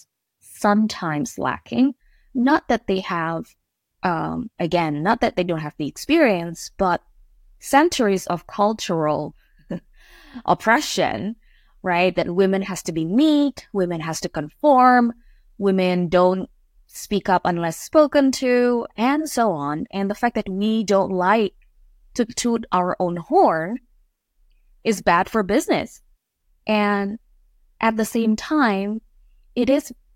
sometimes lacking. Not that they have, um, again, not that they don't have the experience, but centuries of cultural oppression, right? That women has to be meek, women has to conform, women don't speak up unless spoken to, and so on. And the fact that we don't like to toot our own horn is bad for business. And at the same time, it is